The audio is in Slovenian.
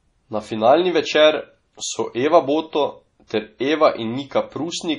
Na finalni večer so Eva Boto ter Eva in Nika Prusnik